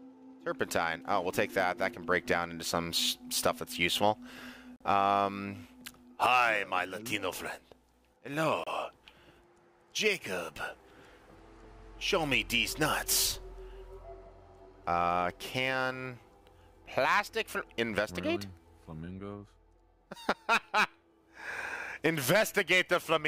Serpentine. Oh, we'll take that. That can break down into some stuff that's useful. Um, Hi, my Latino friend. Hello. Jacob. Show me these nuts. Uh, can plastic for investigate? Really? Flamingos? investigate the